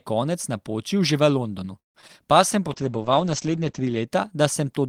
konec napočil že v Londonu, pa sem potreboval naslednja tri leta, da sem to